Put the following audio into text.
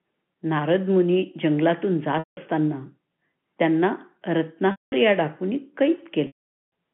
नारद मुनी जंगलातून जात असताना त्यांना रत्नाकर या डाकूनी कैद केलं